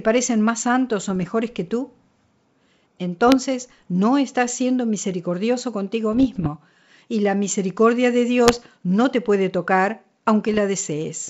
parecen más santos o mejores que tú? Entonces no estás siendo misericordioso contigo mismo, y la misericordia de Dios no te puede tocar aunque la desees.